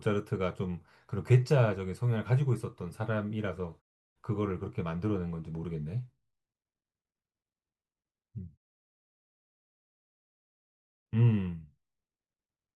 모차르트가 좀 그런 괴짜적인 성향을 가지고 있었던 사람이라서 그거를 그렇게 만들어낸 건지 모르겠네. 음, 음,